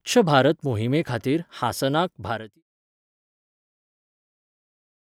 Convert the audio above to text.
भारत मोहिमे खातीर हासनाक भारतीय प्रधानमंत्री नरेंद्र मोदी हांणी नामांकन